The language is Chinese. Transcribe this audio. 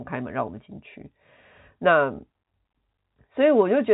开门，让我们进去。那，所以我就觉